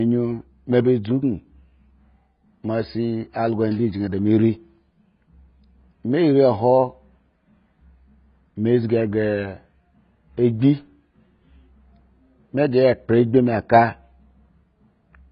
shkonyu me ba dzukun moa si algo dachkyin da me rii me rii huro me zgi ghre agbi me ghre ya khro agbi me ka